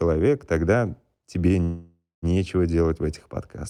человек, тогда тебе нечего делать в этих подкастах.